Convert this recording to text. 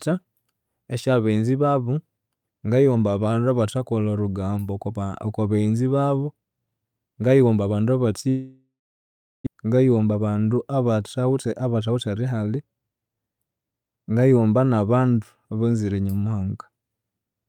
esyabaghenzi babu, ngayighomba abandu abathakolha orugambu okwabaghenzi babu, ngayighomba abandu abathiba, ngayoghomba abandu abathawithe abathawithe erihali, ngayighomba nabandu abanzire nyamuhanga.